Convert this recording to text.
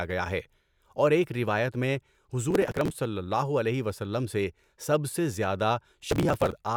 گیا ہےاور ایک روایت میں حضور اکرم صلی اللہ ولیہ وسلم سے سب سے زیادہ شبیہ فرد